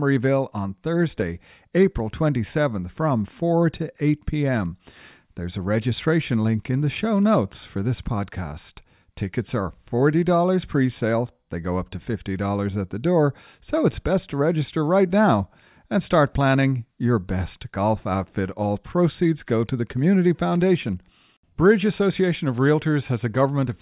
Emeryville on Thursday, April 27th from 4 to 8 p.m. There's a registration link in the show notes for this podcast. Tickets are $40 pre sale, they go up to $50 at the door, so it's best to register right now and start planning your best golf outfit. All proceeds go to the Community Foundation. Bridge Association of Realtors has a government